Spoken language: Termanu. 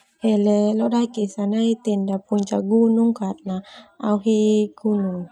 Hele lodaek esa nai tenda puncak gunung karena au hi gunung.